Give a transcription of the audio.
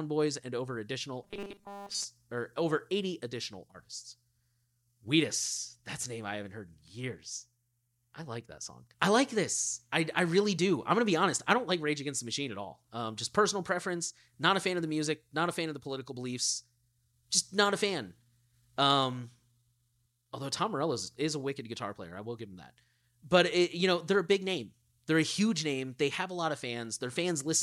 Boys, and over additional 80 artists or over 80 additional artists. Wheatus, that's a name I haven't heard in years. I like that song. I like this. I, I really do. I'm gonna be honest. I don't like Rage Against the Machine at all. Um, just personal preference. Not a fan of the music. Not a fan of the political beliefs. Just not a fan. Um, although Tom Morello is, is a wicked guitar player, I will give him that. But it, you know, they're a big name. They're a huge name. They have a lot of fans. Their fans listen